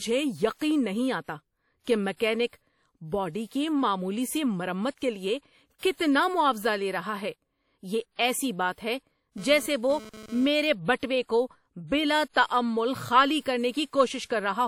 مجھے یقین نہیں آتا کہ میکینک، باڈی کی معمولی سی مرمت کے لیے کتنا معاوضہ لے رہا ہے! یہ ایسی بات ہے جیسے وہ میرے بٹوے کو بلا تامل خالی کرنے کی کوشش کر رہا